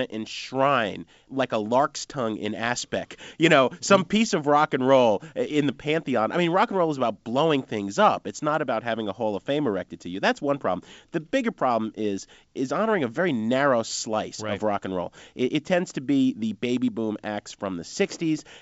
to enshrine like a lark tongue in aspect, you know, some mm-hmm. piece of rock and roll eh, in the pantheon. I mean, rock and roll is about blowing things up. It's not about having a Hall of Fame erected to you. That's one problem. The bigger problem is is honoring a very narrow slice right. of rock and roll. It, it tends to be the baby boom acts from the '60s,